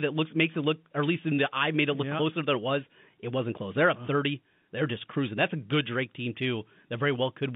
that looks makes it look, or at least in the eye, made it look yeah. closer than it was. It wasn't close. They're up uh. 30. They're just cruising. That's a good Drake team too. That very well could